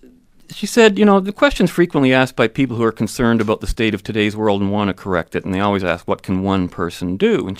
she said, you know, the question's frequently asked by people who are concerned about the state of today's world and want to correct it, and they always ask, what can one person do? And